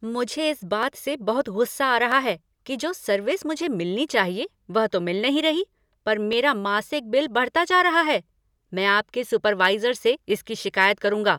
मुझे इस बात से बहुत गुस्सा आ रहा है कि जो सर्विस मुझे मिलनी चाहिए वह तो मिल नहीं रहा पर मेरा मासिक बिल बढ़ता जा रहा है। मैं आपके सुपरवाइज़र से इसकी शिकायत करूंगा।